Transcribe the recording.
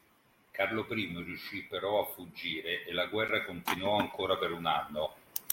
Carlo I riuscì però a fuggire e la guerra continuò ancora per un anno.